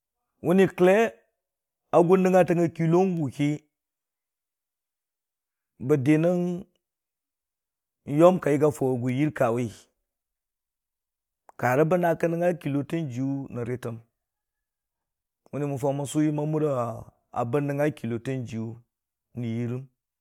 mənni kəlle a gʊn nəngnga targa kɨllo gʊ ki bə di nən yom ki ka diya gʊ yir kawe, karə bə na ki nəngnga kɨllota jiyʊ rə rii təm. Mənni mən faʊ mən sʊ yəm abə nəngnga kɨllo tang jiyʊwo rə yirəm,